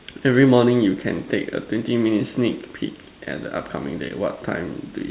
every morning you can take a twenty minutes sneak peek at the upcoming day what time do you